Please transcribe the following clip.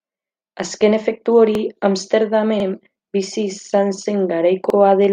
Azken efektu hori Amsterdamen bizi izan zen garaikoa